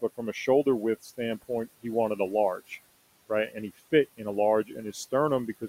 But from a shoulder width standpoint, he wanted a large right? And he fit in a large, and his sternum, because